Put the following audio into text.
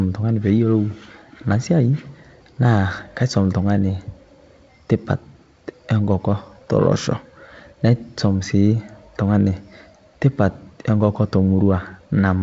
ltung'ani pee iyeloo ana siai naa kaisum ltung'ani tipaat enkokoo tolosho. Naisum sii ltung'ani tipaat enkokoo to murua